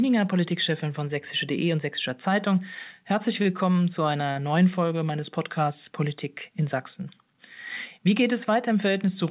Binninger, Politikchefin von sächsische.de und Sächsischer Zeitung. Herzlich willkommen zu einer neuen Folge meines Podcasts Politik in Sachsen. Wie geht es weiter im Verhältnis zu